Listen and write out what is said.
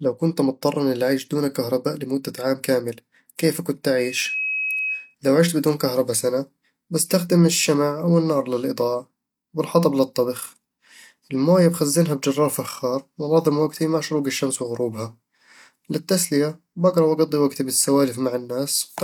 لو كنتَ مضطرًا للعيش دون كهرباء لمدة عام كامل، كيف كنت تعيش؟ لو عشت بدون كهرباء سنة، بأستخدم الشمع أو النار للإضاءة، والحطب للطبخ الموية بخزنها بجرار فخار، وأنظم وقتي مع شروق الشمس وغروبها للتسلية، بأقرأ وأقضي وقتي بالسوالف مع الناس